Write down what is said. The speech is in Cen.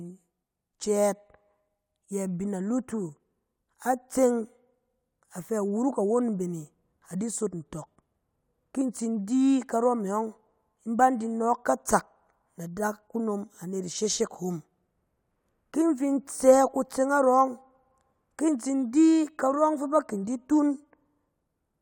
cɛɛt yɛ abin alotu tseng, afɛ wuruk a won mben e, a di sot ntɔk. Ki in tsin di karɔ me yɔng, in ban di nɔɔk katsak na adakunom anet ishekshek hom. Ki in fin sɛ kutseng narɔ yɔng, ki in tsin di karɔ fɛ ba kin di tung